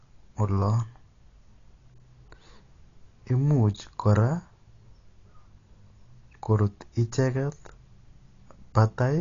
olan. Imuch kora korut icheget patai